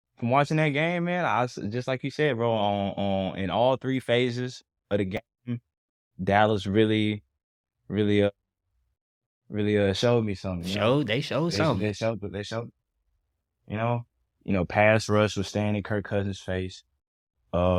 from watching that game, man, I just like you said, bro, on on in all three phases of the game, Dallas really, really uh, really uh, showed me something. Showed they showed they, something. They showed but they showed you know, you know, pass rush was standing in Kirk Cousins' face. Uh,